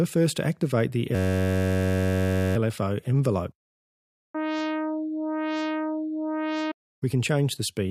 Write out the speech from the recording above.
first to activate the LFO envelope. We can change the speed